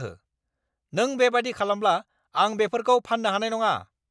नों बेबादि खालामब्ला आं बेफोरखौ फाननो हानाय नङा!